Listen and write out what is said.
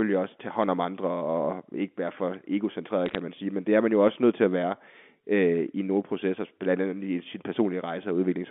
også tage hånd om andre og ikke være for egocentreret, kan man sige. Men det er man jo også nødt til at være øh, i nogle processer, blandt andet i sin personlige rejse og udvikling,